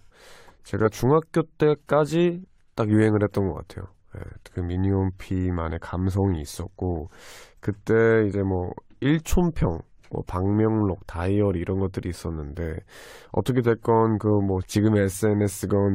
제가 중학교 때까지 딱 유행을 했던 것 같아요. 예, 그 미니홈피만의 감성이 있었고 그때 이제 뭐 일촌평 뭐 방명록, 다이어리 이런 것들이 있었는데 어떻게 됐건 그뭐지금 SNS건